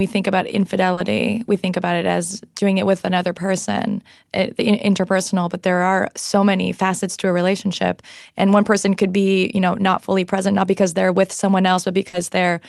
we think about infidelity we think about it as doing it with another person eh, it, interpersonal but there are so many facets to a relationship and one person could be you know not fully present not because they're with someone else but because they're